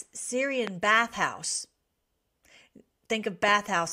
Syrian bathhouse. Think of bathhouse